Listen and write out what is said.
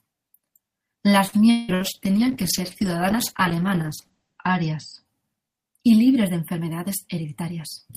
Las miembros tenían que ser ciudadanas alemanas, "arias", y libres de enfermedades hereditarias.